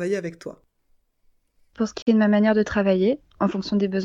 avec toi Pour ce qui est de ma manière de travailler, en fonction des besoins